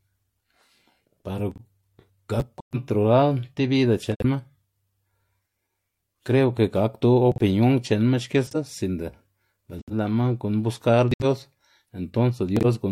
Par gak kontrolal ti bida chenma kreo ke gakdu opinión chenma xkisa, sinda bi'ldza lë'ma gu'nn buskar dios entonse dios